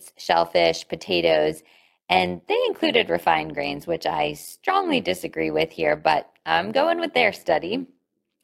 shellfish, potatoes, and they included refined grains, which I strongly disagree with here, but I'm going with their study.